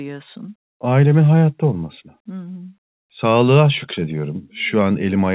duyuyorsun? Ailemin hayatta olmasına. Hı hı. Sağlığa şükrediyorum. Şu an elim